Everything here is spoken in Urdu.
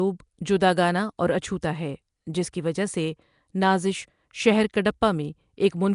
جداگانہ اور اچھوتا ہے جس کی وجہہ سے نازشؔ شہر کڈپہ میں ایک